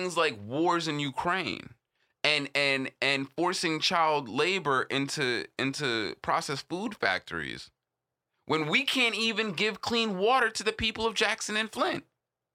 like wars in Ukraine and and and forcing child labor into into processed food factories when we can't even give clean water to the people of Jackson and Flint.